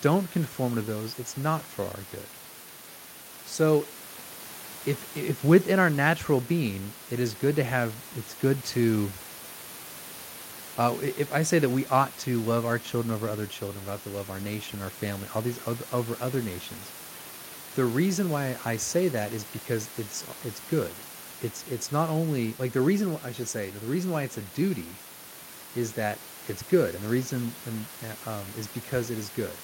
don't conform to those, it's not for our good. So if if within our natural being, it is good to have it's good to uh, if I say that we ought to love our children over other children, we ought to love our nation, our family, all these other, over other nations. The reason why I say that is because it's it's good. It's it's not only like the reason why I should say no, the reason why it's a duty is that it's good, and the reason and um, is because it is good,